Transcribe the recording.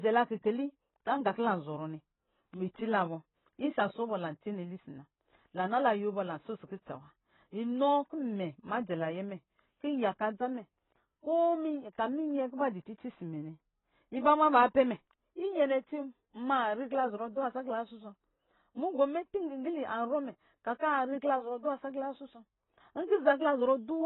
Kajɛla kikeli agā kila zɔrɔ nɛ itsila bɔ isa sɔ bɔ ta tsene lufina, la na la yobɔ la sosi kutsa wa, inɔ ki imɛ majɛ nayɛ mɛ ki nyaka adzamɛ ko ka minyɛ kiba di itsi cici simɛ iba ma baa pɛmɛ iyɛnɛ ci imari kila zɔrɔ aduwa lisi kila na susɔ̄ mugɔ mɛ tingigili arɔ mɛ kaka ri kila zɔrɔ aduwa saki la na susɔ nki aki la zɔrɔ duwa